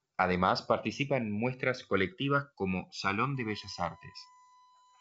Además participa en muestras colectivas como Salón de Bellas Artes.